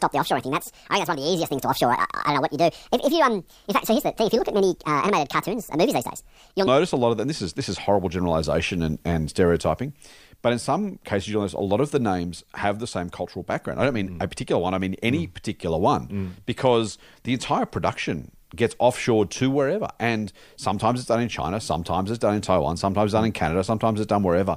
stop the offshore thing. That's I think that's one of the easiest things to offshore. I, I, don't know what you do if if you um. In fact, so here's the thing: if you look at many uh, animated cartoons, uh, movies these days, you'll notice a lot of them. This is this is horrible generalization and, and stereotyping. But in some cases, you'll notice a lot of the names have the same cultural background. I don't mean mm. a particular one, I mean any mm. particular one, mm. because the entire production gets offshored to wherever. And sometimes it's done in China, sometimes it's done in Taiwan, sometimes done in mm. Canada, sometimes it's done wherever.